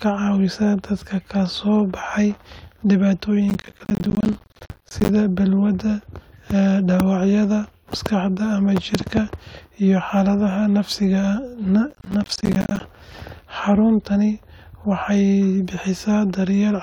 ka caawisaa dadka ka soo kabanaya dhibaatooyin kala duwan sida balwadda, dhaawacyada maskaxda ama jirka, iyo xaaladaha nafsiga ah. Xaruntani waxay bixisaa daryeel